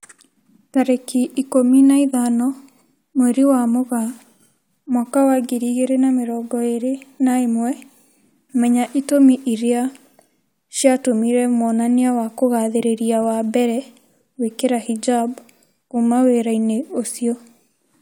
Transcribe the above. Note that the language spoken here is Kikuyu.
Tarĩki ikũmi na ithano mweri wa Mũgaa mwaka wa ngiri igĩri na mĩrongo ĩri na ĩmwe, Menya itũmi irĩa ciatũmire mwonania wa kugathĩrĩria wa mbere gwĩkira hijab "kuma wĩra-inĩ ucio"